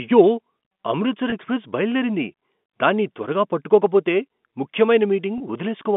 అయ్యో! అమృత్సర్ ఎక్స్ప్రెస్ బయలుదేరింది. దాన్ని త్వరగా పట్టుకోకపోతే ముఖ్యమైన మీటింగ్ వదిలేసుకోవాలి!